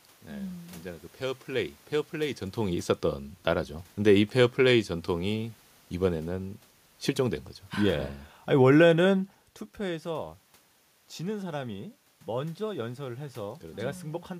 네, 음. 언제나 그 페어플레이 페어플레이 전통이 있었던 나라죠. 근데 이 페어플레이 전통이 이번에는 실종된 거죠. 예. 아니, 원래는 투표에서 지는 사람이 먼저 연설을 해서 그렇죠. 내가 승복한다.